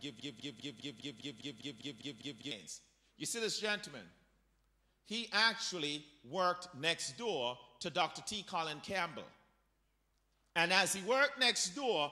saints. You see this gentleman? he actually worked next door to Dr. T. Colin Campbell. And as he worked next door